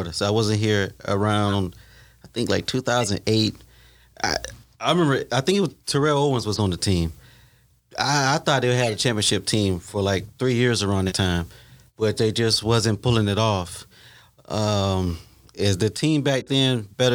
so I wasn't here around. I think like 2008. I I remember. I think it was Terrell Owens was on the team. I, I thought they had a championship team for like three years around time, but they just wasn't pulling it off. Um, is the team back then